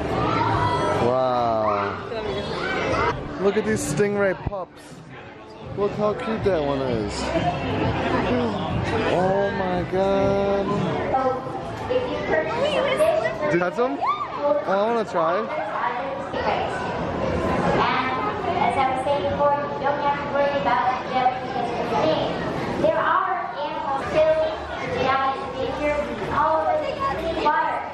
Wow. Look at these stingray pups. Look how cute that one is. Oh my god. Did touch them? Oh, I wanna try. As I was saying before, you don't have to worry about because